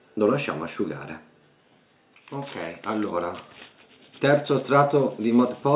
lo lasciamo asciugare ok allora terzo strato di mod